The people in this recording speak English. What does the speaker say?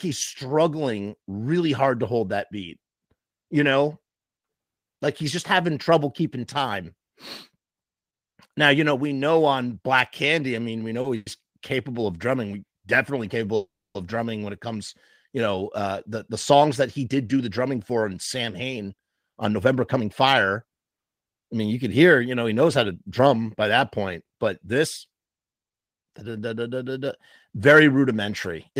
he's struggling really hard to hold that beat. You know, like he's just having trouble keeping time. Now, you know, we know on Black Candy. I mean, we know he's capable of drumming. We definitely capable of drumming when it comes. You know, uh, the the songs that he did do the drumming for and Samhain on November Coming Fire. I mean, you could hear, you know, he knows how to drum by that point, but this da, da, da, very rudimentary.